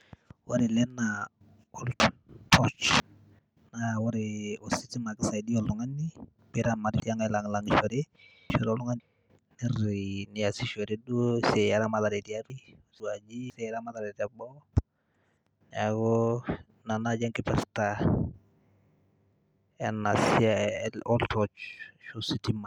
ore ele naa oltosh, naa ore ositima keisaidia oltung'ani metaramatishore tiang' alang'ilang'ishore neasishore duo esiai eramatare tiatuaji esiai eramatare te boo neaku ina naaji enkipirta oltosh ashu ositima